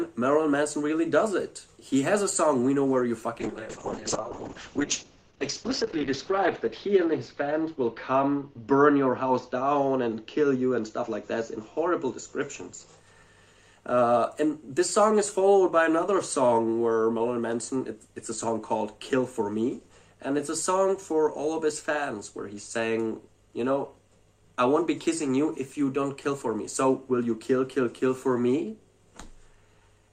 Marilyn Manson really does it. He has a song We Know Where You Fucking Live on his album, which explicitly describes that he and his fans will come burn your house down and kill you and stuff like that in horrible descriptions. Uh, and this song is followed by another song where Marilyn Manson, it, it's a song called Kill For Me. And it's a song for all of his fans where he's saying, you know, I won't be kissing you if you don't kill for me. So will you kill, kill, kill for me?